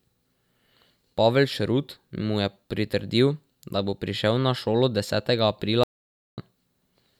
Pavel Šrut mu je pritrdil, da bo prišel na šolo desetega aprila